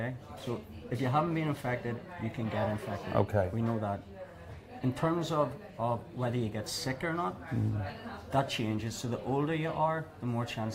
okay? So if you haven't been infected, you can get infected. Okay. We know that. In terms of, of whether you get sick or not, mm. that changes. So the older you are, the more chance